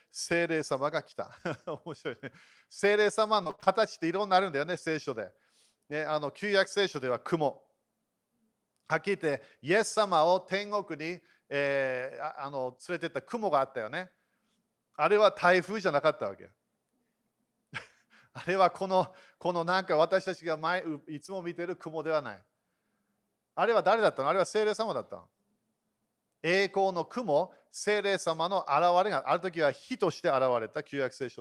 精霊様が来た。面白いね。精霊様の形っていろんなあるんだよね、聖書で。ね、あの旧約聖書では雲。はっきり言って、イエス様を天国に、えー、あの連れてった雲があったよね。あれは台風じゃなかったわけ。あれはこの、このなんか私たちが前いつも見てる雲ではない。あれは誰だったのあれは聖霊様だったの。栄光の雲、聖霊様の現れがある時は火として現れた、旧約聖書